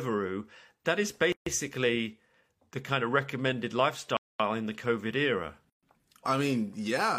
Deliveroo, that is basically the kind of recommended lifestyle in the COVID era. I mean, yeah,